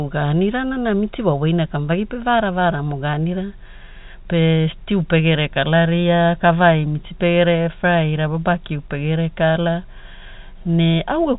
ganirana na miiti wa woina kamuvagi pe vaara vaaramo ganirana. Pe stiu pegere kala ria kavaai miiti pegere fraiira, babku pegere kala. Ne au